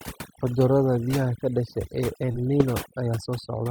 Cudurada biyaha ka dhasha El Niño ayaa soo socda.